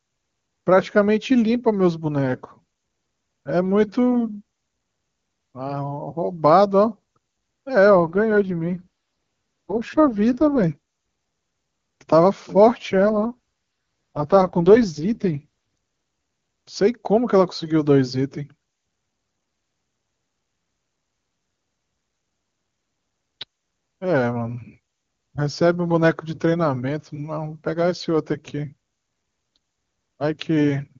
praticamente limpa meus bonecos. É muito ah, roubado, ó. É, ó, ganhou de mim. Poxa vida, velho. Tava forte ela, ó. Ela tava com dois itens. Sei como que ela conseguiu dois itens. É, mano. Recebe um boneco de treinamento. Não, vou pegar esse outro aqui. Vai que